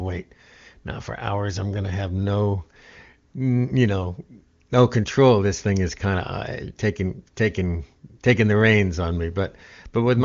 wait now for hours i'm going to have no mm, you know no control. This thing is kind of uh, taking taking taking the reins on me. But but with